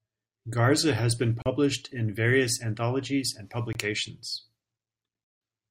Garza has been published in various anthologies and publications.